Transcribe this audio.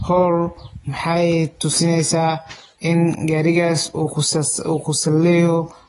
howl maxay eheed tusineysa in u garigaas u kusal leyeho